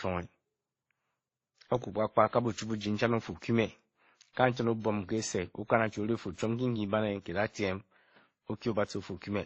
kypfonge aku kpakpa a nchon o-fu kyu, a o-bwom o-i o-fu nkyi nkyi ba, kyi dat yean kyu me